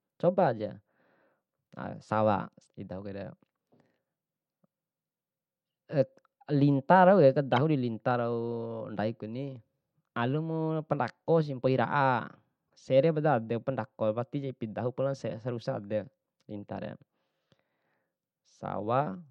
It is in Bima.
coba aja. Sawa didahukaire, linta raue kadahu dilinta rau ndaikuni, alumu padako si mpoi ra'a serep dahu adem, pandako wati ja ipi dahu pala sarusa adem, lintare. Sawa,